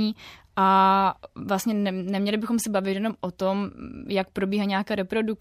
a vlastně ne, neměli bychom se bavit jenom o tom, jak probíhá nějaká reprodukce